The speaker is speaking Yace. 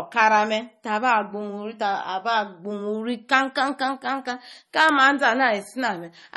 okara me ta ba gbimuri kang kang- kali- manzi ana- alisiname,